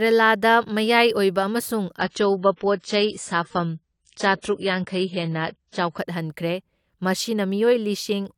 ꯀꯦꯔꯥꯂꯥꯗ ꯃꯌꯥꯏ ꯑꯣꯏꯕ ꯑꯃꯁꯨꯡ ꯑꯆꯧꯕ ꯄꯣꯠꯆꯩ ꯁꯥꯐꯝ ꯆꯥꯇ꯭ꯔꯨꯛ ꯌꯥꯡꯈꯩ ꯍꯦꯟꯅ ꯆꯥꯎꯈꯠꯍꯟꯈ꯭ꯔꯦ, ꯃꯁꯤꯅ ꯃꯤꯑꯣꯏ ꯂꯤꯁꯤꯡ